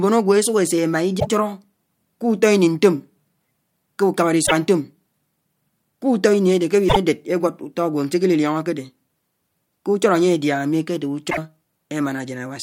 mbònògwò ésùk ésémá ídiá ùchóró kùtó íní ñtòm, k’ùkábárísùá ñtòm, kùtó íní adé kéwíbén édéd égwód ùtó ágwò ánsíkílí lióñó ké dé k’ùchóró ányé cháñá ámì kédé ùchóró émáná ásén Áwásì.